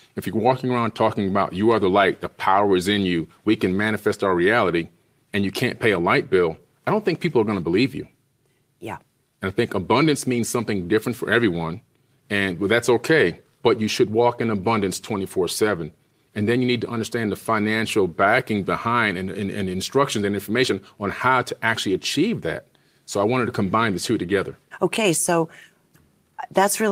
If you're walking around talking about you are the light, the power is in you, we can manifest our reality, and you can't pay a light bill, I don't think people are going to believe you. And I think abundance means something different for everyone, and well, that's okay, but you should walk in abundance 24 7. And then you need to understand the financial backing behind and, and, and instructions and information on how to actually achieve that. So I wanted to combine the two together. Okay, so that's really